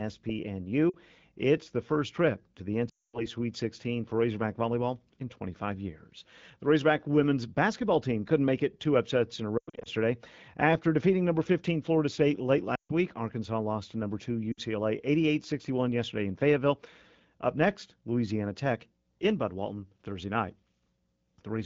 ESPNU. It's the first trip to the NCAA Sweet 16 for Razorback volleyball in 25 years. The Razorback women's basketball team couldn't make it two upsets in a row yesterday. After defeating number 15 Florida State late last week, Arkansas lost to number 2 UCLA 88-61 yesterday in Fayetteville. Up next, Louisiana Tech in Bud Walton Thursday night. The